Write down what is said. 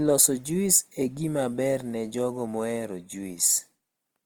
loso juis e gima ber ne jogo mohero juis